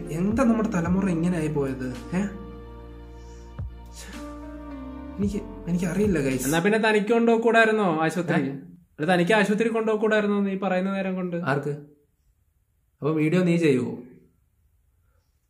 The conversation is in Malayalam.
എന്താ നമ്മുടെ തലമുറ ഇങ്ങനെ ആയി പോയത് ഏ എനിക്ക് എനിക്കറിയില്ല ഗൈസ് എന്നാ പിന്നെ തനിക്കൊണ്ടോ കൂടായിരുന്നോ ആശുപത്രി അല്ല തനിക്ക് ആശുപത്രി കൊണ്ടുപോകൂടായിരുന്നു നീ പറയുന്ന നേരം കൊണ്ട് ആർക്ക് അപ്പോൾ വീഡിയോ നീ ചെയ്യുമോ